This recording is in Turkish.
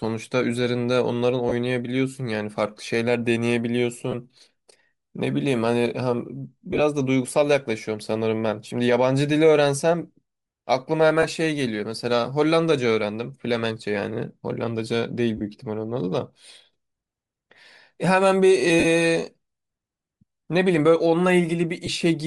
Sonuçta üzerinde onların oynayabiliyorsun yani farklı şeyler deneyebiliyorsun. Ne bileyim hani hem biraz da duygusal yaklaşıyorum sanırım ben. Şimdi yabancı dili öğrensem aklıma hemen şey geliyor. Mesela Hollandaca öğrendim. Flemenkçe yani. Hollandaca değil büyük ihtimal onun adı da. E, hemen bir e, ne bileyim böyle onunla ilgili bir işe